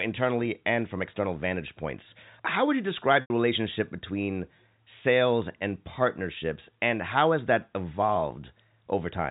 internally and from external vantage points. How would you describe relationship between sales and partnerships and how has that evolved over time?